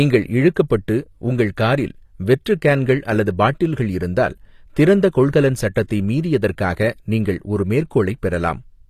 நீங்கள் இழுக்கப்பட்டு, உங்கள் காரில் வெற்று கேன்கள் அல்லது பாட்டில்கள் இருந்தால், திறந்த கொள்கலன் சட்டத்தை மீறியதற்காக நீங்கள் ஒரு மேற்கோளைப் பெறலாம்.